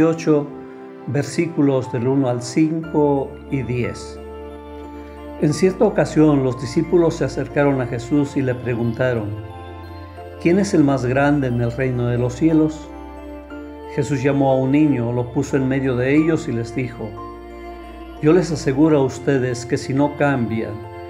18, versículos del 1 al 5 y 10. En cierta ocasión los discípulos se acercaron a Jesús y le preguntaron, ¿quién es el más grande en el reino de los cielos? Jesús llamó a un niño, lo puso en medio de ellos y les dijo, yo les aseguro a ustedes que si no cambian